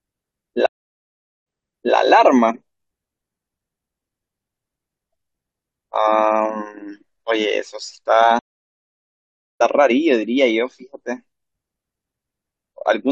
La alarma. Ah, oye, eso sí está, está rarillo, diría yo, fíjate. ¿Alguna